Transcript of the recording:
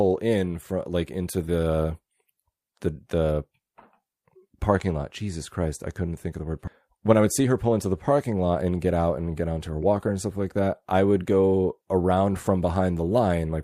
pull in from like into the the the parking lot, Jesus Christ, I couldn't think of the word when I would see her pull into the parking lot and get out and get onto her walker and stuff like that, I would go around from behind the line, like